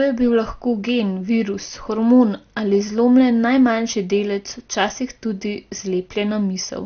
je bil lahko gen, virus, hormon ali zlomljen najmanjši delec, včasih tudi zlepljena misel.